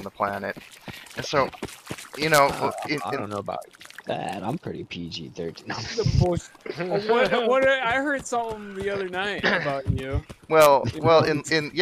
the planet, and so you know, uh, I don't know about that. I'm pretty PG 13. what, what, I heard something the other night about you. Well, well, in, in